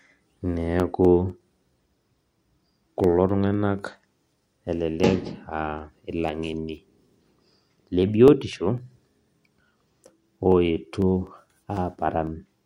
neaku kulo tunganak elelek aa langeni lebiotosho oetuo aparan